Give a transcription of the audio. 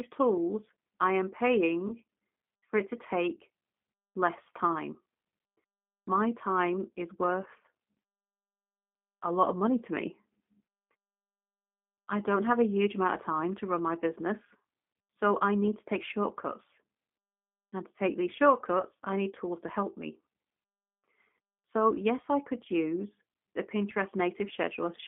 tools, I am paying for it to take less time. My time is worth a lot of money to me. I don't have a huge amount of time to run my business. So I need to take shortcuts. And to take these shortcuts, I need tools to help me. So, yes, I could use the Pinterest native scheduler to